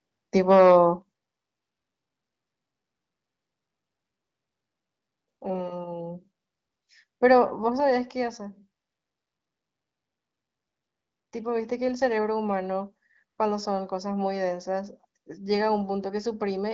Tipo, mm, pero vos sabías qué hace. Tipo, viste que el cerebro humano, cuando son cosas muy densas, llega a un punto que suprime